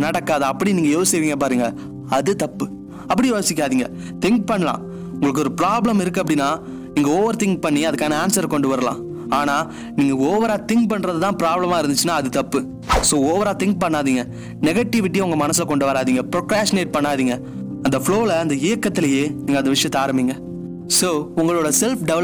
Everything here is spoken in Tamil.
நடக்காதா அப்படி நீங்கள் யோசிக்கிறீங்க பாருங்கள் அது தப்பு அப்படி யோசிக்காதீங்க திங்க் பண்ணலாம் உங்களுக்கு ஒரு ப்ராப்ளம் இருக்குது அப்படின்னா நீங்கள் ஓவர் திங்க் பண்ணி அதுக்கான ஆன்சர் கொண்டு வரலாம் ஆனால் நீங்கள் ஓவராக திங்க் பண்ணுறது தான் ப்ராப்ளமாக இருந்துச்சுன்னா அது தப்பு ஸோ ஓவராக திங்க் பண்ணாதீங்க நெகட்டிவிட்டியை உங்கள் மனசில் கொண்டு வராதிங்க ப்ரொக்ராஷினேட் பண்ணாதீங்க அந்த ஃப்ளோவில் அந்த இயக்கத்திலேயே நீங்கள் அந்த விஷயத்தை ஆரம்பிங்க ஸோ உங்களோட செல்ஃப்